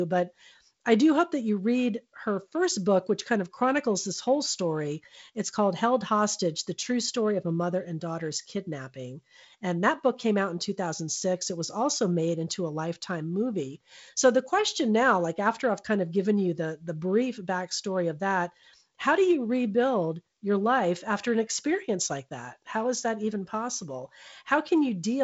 but I do hope that you read her first book, which kind of chronicles this whole story. It's called Held Hostage The True Story of a Mother and Daughter's Kidnapping. And that book came out in 2006. It was also made into a lifetime movie. So the question now, like after I've kind of given you the, the brief backstory of that, how do you rebuild your life after an experience like that? How is that even possible? How can you deal